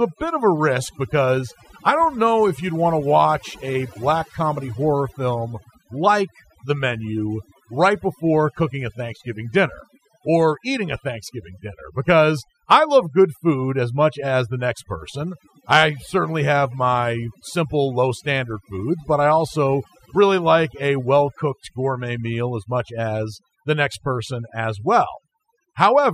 a bit of a risk because I don't know if you'd want to watch a black comedy horror film like The Menu right before cooking a Thanksgiving dinner or eating a Thanksgiving dinner because I love good food as much as the next person. I certainly have my simple, low standard foods, but I also really like a well cooked gourmet meal as much as the next person as well. However,